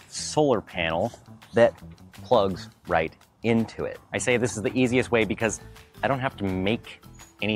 solar panel that plugs right into it. I say this is the easiest way because I don't have to make